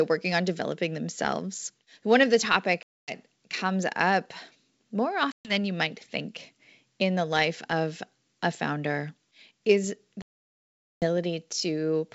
working on developing themselves. One of the topics that comes up more often than you might think in the life of a founder is ability to